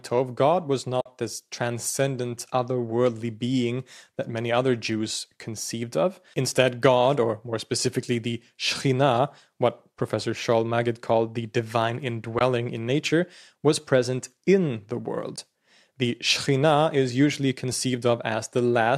Tov, God was not this transcendent, otherworldly being that many other Jews conceived of. Instead, God, or more specifically the Shekhinah, what Professor Shaul Magid called the divine indwelling in nature, was present in the world. The Shekhinah is usually conceived of as the last